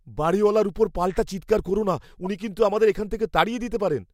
বাড়িওয়ালার ওপর পাল্টা চিৎকার কোরো না। উনি কিন্তু আমাদের এখান থেকে তাড়িয়ে দিতে পারেন।